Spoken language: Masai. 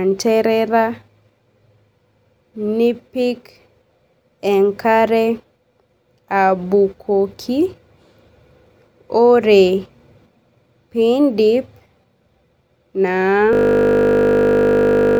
ilanderea nipik enkare abukoki ore pindip naa